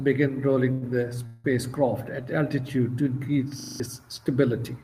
began rolling the spacecraft at altitude to increase its stability.